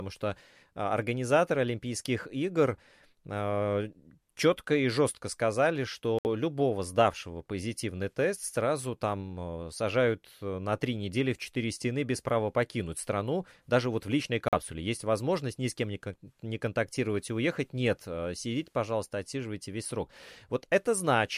что а, организаторы Олимпийских игр а, четко и жестко сказали, что любого сдавшего позитивный тест сразу там э, сажают э, на три недели в четыре стены без права покинуть страну, даже вот в личной капсуле. Есть возможность ни с кем не, контактировать и уехать? Нет. Э, сидите, пожалуйста, отсиживайте весь срок. Вот это значит,